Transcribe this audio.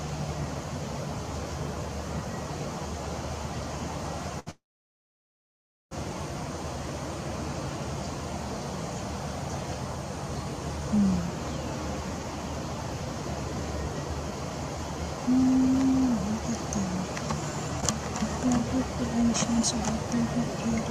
Nasa bottom of